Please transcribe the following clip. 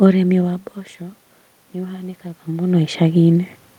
ũrĩmi wa mboco nĩũhanĩkaga mũno icagi-inĩ